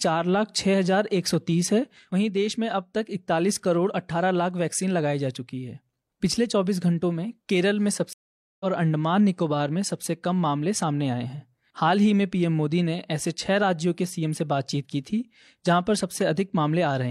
चार लाख छः हज़ार एक सौ तीस है वहीं देश में अब तक इकतालीस करोड़ अट्ठारह लाख वैक्सीन लगाई जा चुकी है पिछले 24 घंटों में केरल में सबसे और अंडमान निकोबार में सबसे कम मामले सामने आए हैं हाल ही में पीएम मोदी ने ऐसे छः राज्यों के सीएम से बातचीत की थी जहां पर सबसे अधिक मामले आ रहे